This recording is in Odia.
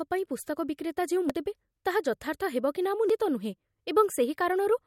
ପାଇଁ ପୁସ୍ତକ ବିକ୍ରେତା ଯେଉଁ ଦେବେ ତାହା ଯଥାର୍ଥ ହେବ କି ନା ମୁଁ ନିଶ୍ଚିତ ନୁହେଁ, ଏବଂ ସେହି କାରଣରୁ